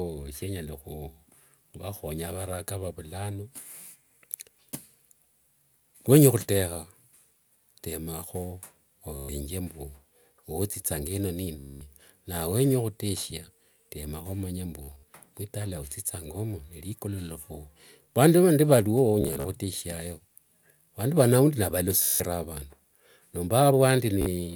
ivo, esie khuvakhonya avarakaa va khulano, nuwenya khutekha temakho khulenga mbwo thithanga eyo nindai, nawe niwenye khuteshia temakho khumanya mbu litala lia khuthithanga omo nelikololofu vandu vandi valio onyala khuteshiayo nani valolisi veranga avandu nomba avandi